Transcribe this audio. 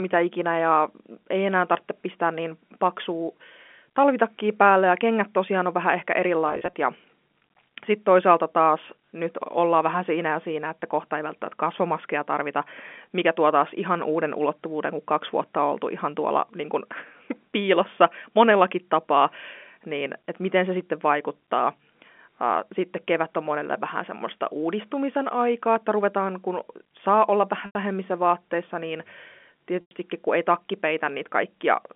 mitä ikinä ja ei enää tarvitse pistää niin paksua talvitakkiä päälle ja kengät tosiaan on vähän ehkä erilaiset ja sitten toisaalta taas nyt ollaan vähän siinä ja siinä, että kohta ei välttämättä kasvomaskeja tarvita, mikä tuo taas ihan uuden ulottuvuuden, kun kaksi vuotta on oltu ihan tuolla niin kuin, piilossa monellakin tapaa, niin että miten se sitten vaikuttaa. Uh, sitten kevät on monelle vähän semmoista uudistumisen aikaa, että ruvetaan, kun saa olla vähän vähemmissä vaatteissa, niin tietystikin kun ei takki peitä niitä kaikkia